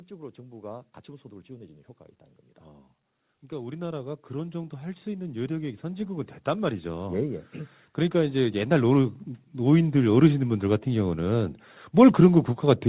간접적으로 정부가 가치분 소득을 지원해주는 효과가 있다는 겁니다. 어. 그러니까 우리나라가 그런 정도 할 수 있는 여력이 선진국은 됐단 말이죠. 예, 예. 그러니까 이제 옛날 노, 노인들 어르신분들 같은 경우는 뭘 그런 걸 국가가